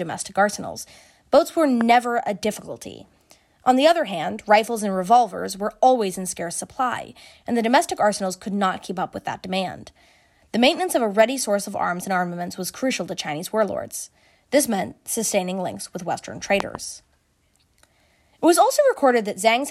domestic arsenals. Boats were never a difficulty. On the other hand, rifles and revolvers were always in scarce supply, and the domestic arsenals could not keep up with that demand. The maintenance of a ready source of arms and armaments was crucial to Chinese warlords. This meant sustaining links with Western traders. It was also recorded that Zhang's